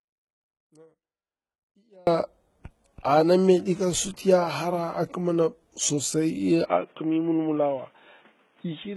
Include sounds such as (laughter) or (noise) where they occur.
(hesitation) eya ana mi yaɗi ka sutu ya hara akima na sosai a kimi na mulmulawa, i hir